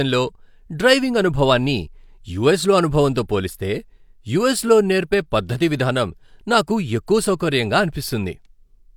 Driving అనుభవాన్ని యుఎస్‌లో అనుభవంతో పోలిస్తే, యుఎస్‌లో నేర్పే పద్ధతిన విధానం నాకు ఎక్కువ సౌకర్యంగా అనిపిస్తుంది.